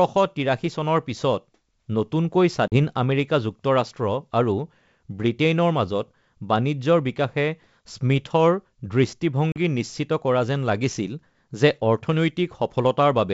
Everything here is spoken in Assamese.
১৭৮৩ চনৰ পিছত নতুনকৈ স্বাধীন আমেৰিকা যুক্তৰাষ্ট্ৰ আৰু ব্ৰিটেইনৰ মাজত বাণিজ্যৰ বিকাশে স্মিথৰ দৃষ্টিভংগী নিশ্চিত কৰা যেন লাগিছিল যে অৰ্থনৈতিক সফলতাৰ বাবে